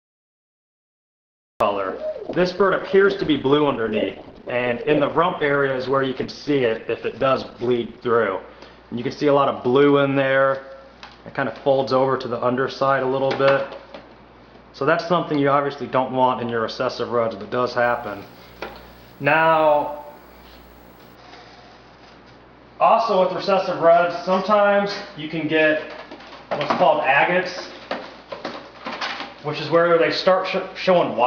color. This bird appears to be blue underneath and in the rump area is where you can see it if it does bleed through. And you can see a lot of blue in there. It kind of folds over to the underside a little bit. So that's something you obviously don't want in your recessive reds, but does happen. Now, also with recessive reds, sometimes you can get what's called agates, which is where they start sh showing